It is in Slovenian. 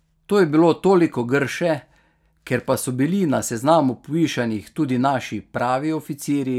To je bilo toliko grše, ker pa so bili na seznamu povišanih tudi naši pravi oficirji,